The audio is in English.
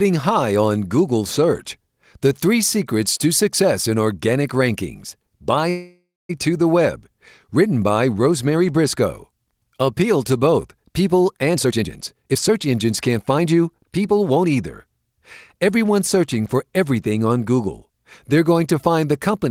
Getting high on Google search. The three secrets to success in organic rankings. By To The Web. Written by Rosemary Briscoe. Appeal to both people and search engines. If search engines can't find you, people won't either. Everyone's searching for everything on Google. They're going to find the company